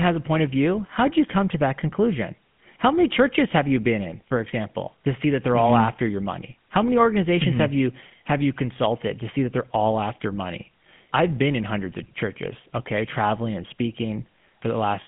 has a point of view. How'd you come to that conclusion? How many churches have you been in, for example, to see that they're all mm-hmm. after your money? How many organizations mm-hmm. have you have you consulted to see that they're all after money? I've been in hundreds of churches, okay, traveling and speaking for the last